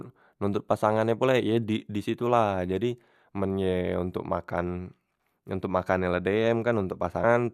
nontot pasangan e pulek ye di disitu la, jadi men ye ontok makan ontok makannye la dem ontok pasangan